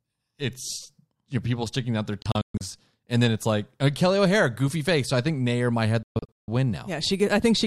it's you know people sticking out their tongues and then it's like uh, Kelly O'Hara, goofy face. So I think Naeher might have the the win now. Yeah, she. Get, I think she